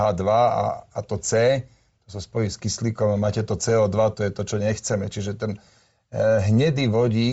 H2 a, a to C, to sa spojí s kyslíkom a máte to CO2, to je to, čo nechceme. Čiže ten e, hnedý vodík,